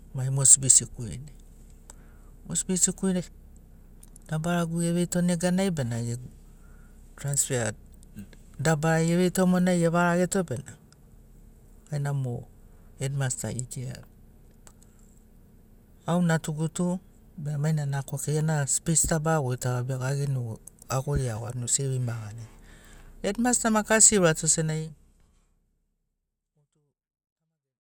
mai mosbi sikulinai mosbi sikulinai dabaragu eveito neganai bena gegu transfea dabarari eveito monai evarageto bena aina mo hedmasta ekiraiato au natugu tu bena mainana akokiani gena speis ta ba goitagoa be agenogoi agoriagoni sevima gana hedmasta maki asi eurato senagi motu tamagai na